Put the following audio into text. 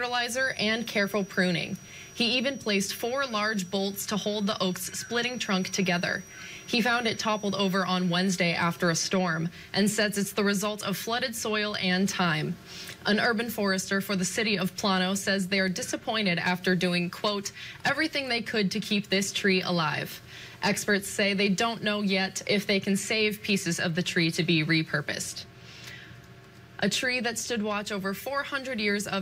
fertilizer and careful pruning. He even placed four large bolts to hold the oak's splitting trunk together. He found it toppled over on Wednesday after a storm and says it's the result of flooded soil and time. An urban forester for the city of Plano says they are disappointed after doing, quote, everything they could to keep this tree alive. Experts say they don't know yet if they can save pieces of the tree to be repurposed. A tree that stood watch over 400 years of